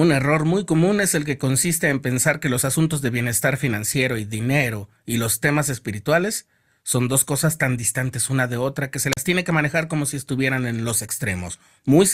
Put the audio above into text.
Un error muy común es el que consiste en pensar que los asuntos de bienestar financiero y dinero y los temas espirituales son dos cosas tan distantes una de otra que se las tiene que manejar como si estuvieran en los extremos, muy